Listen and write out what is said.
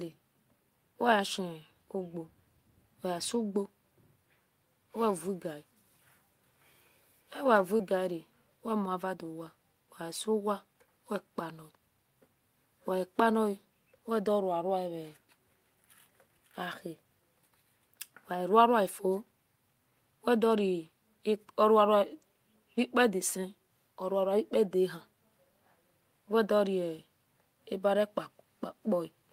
weshiuguo urevugari ewevugaria wemuaudowa wegesuwa wepalo weipaloe wedorurue aha weinirruafiuowedor repadisi o padahi wedure abarepku